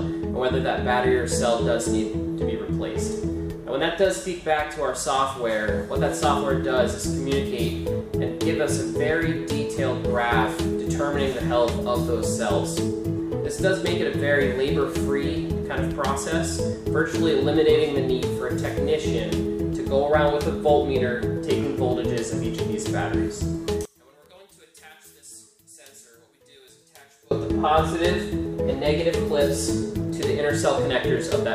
and whether that battery or cell does need to be replaced. And when that does speak back to our software, what that software does is communicate and give us a very detailed graph determining the health of those cells. This does make it a very labor-free kind of process, virtually eliminating the need for a technician to go around with a voltmeter taking voltages of each of these batteries. And when we're going to attach this sensor, what we do is attach both the positive and negative clips to the inner cell connectors of that